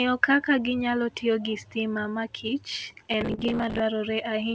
kaka ginyalo tiyo gi stima makichr en gima dwarore ahinya